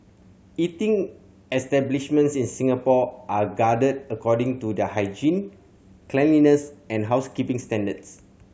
eating establishments in Singapore are according to their hygiene cleanliness and housekeeping standards